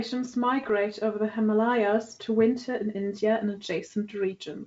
migrate over the Himalayas to winter in India and adjacent regions.